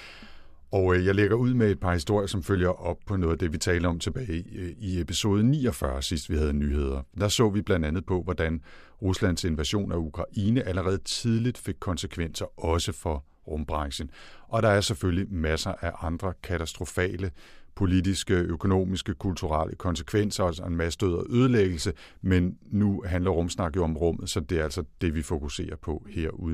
Og øh, jeg lægger ud med et par historier, som følger op på noget af det, vi talte om tilbage i, øh, i episode 49, sidst vi havde nyheder. Der så vi blandt andet på, hvordan Ruslands invasion af Ukraine allerede tidligt fik konsekvenser også for rumbranchen. Og der er selvfølgelig masser af andre katastrofale politiske, økonomiske, kulturelle konsekvenser, altså en masse død og ødelæggelse, men nu handler rumsnak jo om rummet, så det er altså det, vi fokuserer på her, uden